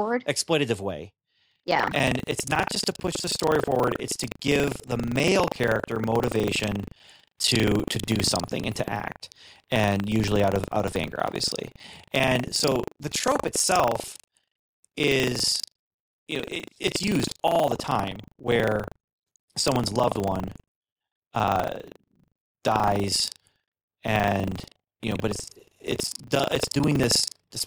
forward, exploitative way. Yeah, and it's not just to push the story forward; it's to give the male character motivation to to do something and to act, and usually out of out of anger, obviously. And so the trope itself is, you know, it, it's used all the time where someone's loved one uh, dies, and you know, but it's it's it's doing this